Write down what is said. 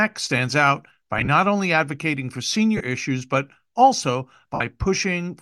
stands out by not only advocating for senior issues, but also by pushing